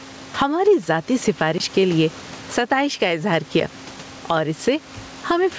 ہماری ذاتی سفارش کے لیے ستائش کا اظہار کیا اور اس سے ہمیں